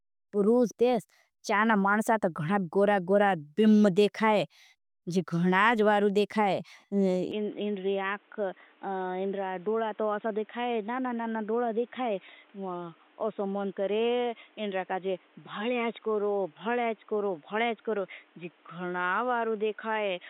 पुरुज देश चाना मान साथ गोरा गोरा बिम देखाए जी गहनाज वारु देखाए। इनरे आख इनरा दोला तो असा देखाए ना ना ना। दोला देखाए असा मौन करे इनरा का जी भळयाज करो भळयाज करो। भळयाज करो जी गहनाज वारु देखाए